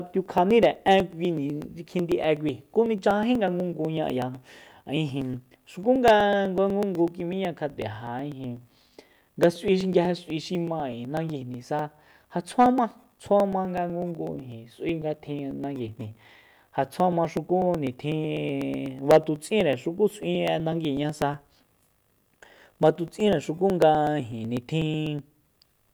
fatiukjanire én kui ni kjindi'e kui ku nichajají nga ngunguña ayajnu ijin xuku nga ngungu kim'íña kjat'e ja ijin nga s'ui nguije s'ui xi ma k'ui nanguijnisa ja tsjuama tsjuama nga ngungu nga tjin nanguijni ja tjuama xuku nitjin batutsinre xuku s'ui'e naguiñasa batutsinre xukunga ijin nitjin